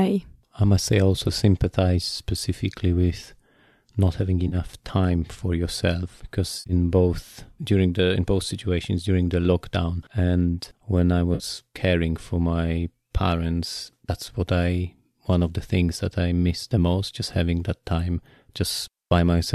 way. I must say, I also sympathize specifically with not having enough time for yourself because in both during the in both situations during the lockdown and when I was caring for my parents that's what I one of the things that I miss the most just having that time just by myself